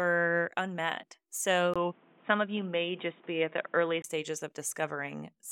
were unmet. So some of you may just be at the early stages of discovering